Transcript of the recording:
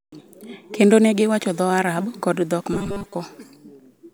Kendo ne giwacho dho Arab kod dhok mamoko.